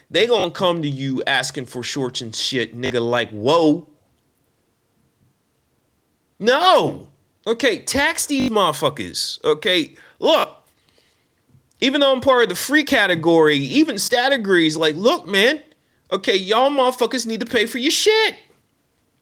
They going to come to you asking for shorts and shit, nigga, like, whoa. No. Okay. Tax these motherfuckers. Okay. Look, even though I'm part of the free category, even stat agrees, like, look, man, okay, y'all motherfuckers need to pay for your shit.